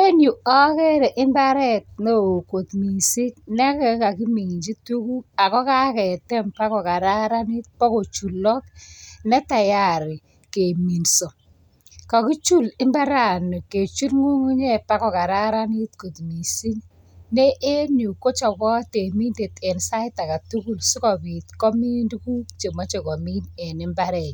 Enyu agere imbaret neo kot mising, nekokakiminchi tukuk, ako kaketem bo kokararanit bo kochulok kiek tayari keminsa. Kakichul ng'ung'unyek bo kokararanit kot musing.en yu kochobot temindet eg sait age tugul sikobit komin tukuk chemachei en imbareni.